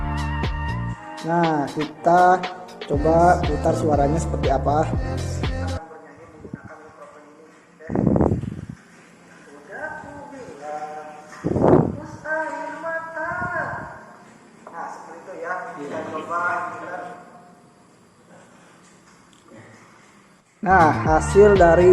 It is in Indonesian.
nah kita coba putar suaranya seperti apa Nah, hasil dari